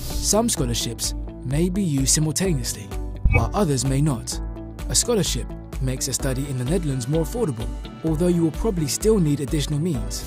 Some scholarships may be used simultaneously, while others may not. A scholarship makes a study in the Netherlands more affordable, although you will probably still need additional means,